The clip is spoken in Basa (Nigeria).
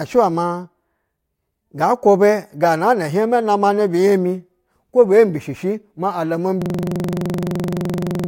shɛwɛ ma bakwubɛ ganaa na hiɛmɛ nakanɛ binyami, kwo bee misishi ma ala mo